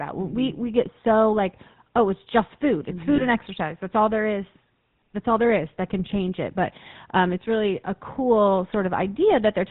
about. Mm-hmm. We we get so like, oh, it's just food. It's mm-hmm. food and mm-hmm. exercise. That's all there is. That's all there is that can change it. But um, it's really a cool sort of idea that they're